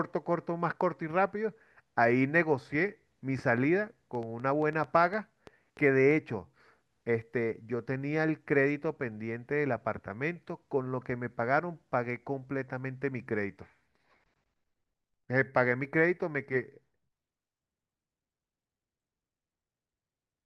corto, corto, más corto y rápido, ahí negocié mi salida con una buena paga, que de hecho, este, yo tenía el crédito pendiente del apartamento, con lo que me pagaron, pagué completamente mi crédito. Eh, pagué mi crédito, me quedé,